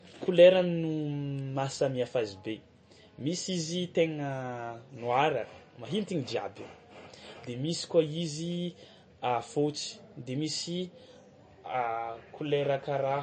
kolerany no mahasamy hafa azy be, misy tegna noir mahintiny jiaby de misy koa izy a fôtsy de misy kolera karaha